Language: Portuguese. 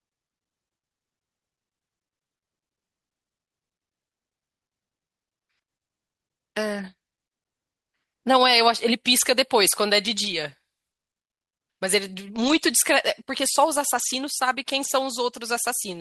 É. Não é, eu acho, ele pisca depois, quando é de dia. Mas ele é muito discreto, porque só os assassinos sabem quem são os outros assassinos.